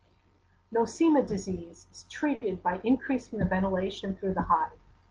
Nosema disease is treated by increasing the ventilation through the hive.